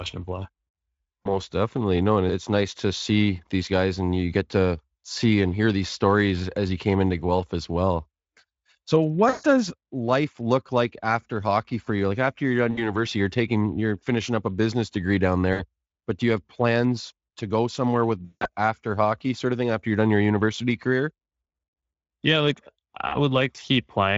watching him play. Most definitely, no, and it's nice to see these guys, and you get to see and hear these stories as he came into Guelph as well. So, what does life look like after hockey for you? Like after you're done university, you're taking, you're finishing up a business degree down there, but do you have plans to go somewhere with that after hockey sort of thing after you're done your university career? Yeah, like I would like to keep playing